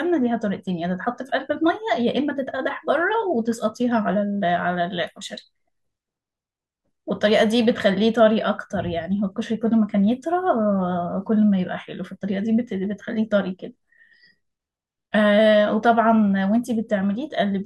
ليها طريقتين يا تتحط في قلب المية يا إما تتقدح بره وتسقطيها على ال... على الكشري والطريقة دي بتخليه طري أكتر يعني هو الكشري كل ما كان يطرى آه، كل ما يبقى حلو فالطريقة دي بت... بتخليه طري كده آه وطبعا وانتي بتعمليه تقلبيه